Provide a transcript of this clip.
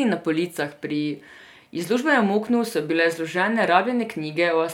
na policah pri izložbenem oknu, so bile zložene rabljene knjige o